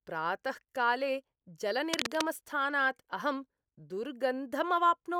प्रातःकाले जलनिर्गमस्थानात् अहं दुर्गन्धम् अवाप्नोमि।